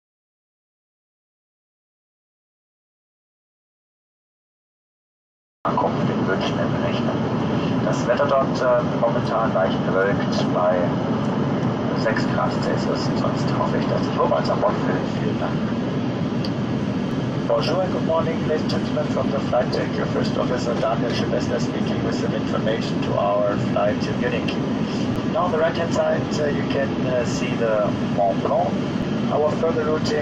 ankommen mit den im Rechnen. Das Wetter dort äh, momentan leicht bewölkt bei 6 Grad Celsius. Sonst hoffe ich, dass ich oben als Bord will. Vielen Dank. Bonjour and good morning, ladies and gentlemen from the flight deck. Your first officer Daniel Schibessler speaking with some information to our flight to Munich. Now on the right hand side uh, you can uh, see the Mont Blanc. Our further routing